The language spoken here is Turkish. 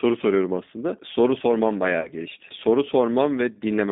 soru soruyorum aslında. Soru sormam bayağı gelişti. Soru sormam ve dinlemem.